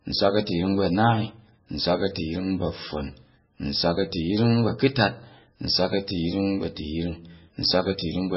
nswak a̱tuyring bu̱ a̱naai, nswak a̱tuyrung ba a̱pffon nswak a̱tuyring bu̱ a̱kutat nswak a̱tuyrung bu̱ a̱tuyring nswak a̱tuyung bu̱